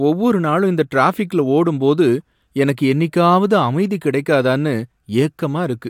ஒவ்வொரு நாளும் இந்த டிராஃபிக்ல ஓடும்போது எனக்கு என்னிக்காவது அமைதி கிடைக்காதானு ஏக்கமா இருக்கு.